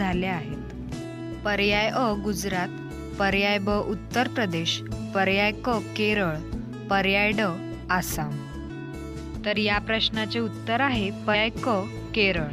झाले आहेत पर्याय अ गुजरात पर्याय ब उत्तर प्रदेश पर्याय क केरळ पर्याय ड आसाम तर या प्रश्नाचे उत्तर आहे पर्याय क केरळ